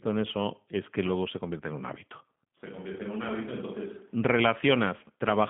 en eso es que luego se convierte en un hábito. Se convierte en un hábito, entonces relacionas trabajar